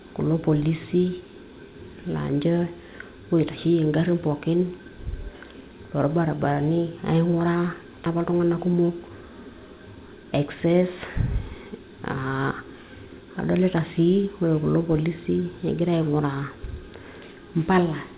kulo polisi laa ninche oitasheyie ing'arrin pookin torbaribarani aing'uraa ketanapa iltung'anak kumok [excess uh, adolita sii ore kulo polisi egira aing'uraa impala